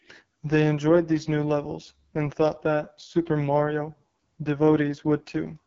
They enjoyed these new levels, and thought that "Super Mario" devotees would too.